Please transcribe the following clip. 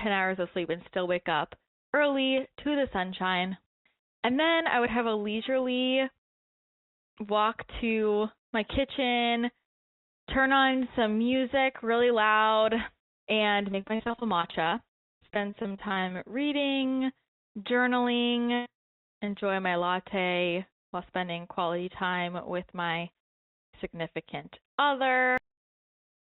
10 hours of sleep and still wake up early to the sunshine. And then I would have a leisurely walk to my kitchen, turn on some music really loud, and make myself a matcha, spend some time reading, journaling, enjoy my latte while spending quality time with my significant other.